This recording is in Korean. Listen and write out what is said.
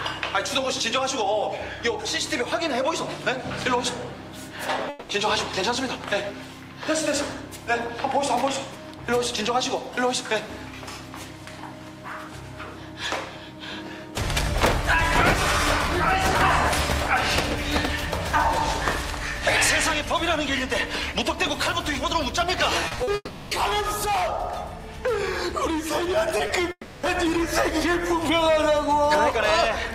아니, 주동훈 씨 진정하시고 이 CCTV 확인해 보이소. 네? 일로 오시오. 진정하시고 괜찮습니다. 네. 됐어, 됐어. 네, 한번 보이소, 한번 보이소. 일로 오시 진정하시고. 일로 오시오. 네. 세상에 법이라는 게 있는데 무턱대고 칼부터 휘어들어 웃잡니까? 선이한테 끔찍한 일이 생길 분명하다고. 그래 그래.